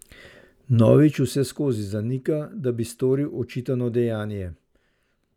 Novič vseskozi zanika, da bi storil očitano dejanje.